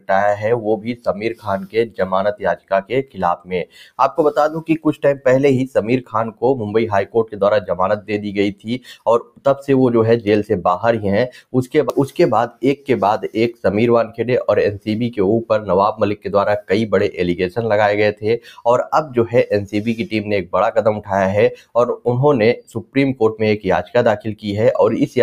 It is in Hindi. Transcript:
खटाया है वो भी समीर खान के जमानत याचिका के खिलाफ में आपको बता दूं कि कुछ टाइम पहले ही समीर खान को मुंबई हाईकोर्ट के द्वारा जमानत दे दी गई थी और तब से वो जो है जेल से बाहर ही हैं उसके उसके बाद एक के बाद एक समीर वानखेड़े और एन के ऊपर नवाब मलिक के द्वारा कई बड़े एलिगेशन लगाए गए थे और अब जो है एन की टीम ने एक बड़ा कदम उठाया है और उन्होंने सुप्रीम कोर्ट में एक याचिका दाखिल की है और इस